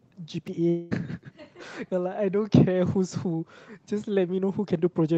G_P_A you are like I don't care who's who just let me know who can do project